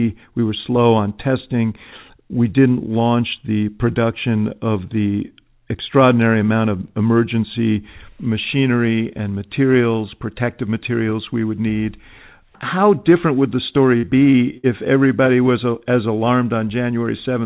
We were slow on testing. We didn't launch the production of the extraordinary amount of emergency machinery and materials, protective materials we would need. How different would the story be if everybody was as alarmed on January 7th